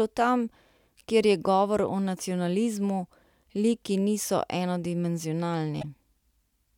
tam, kjer je govor o nacionalizmu, liki niso enodimenzionalni.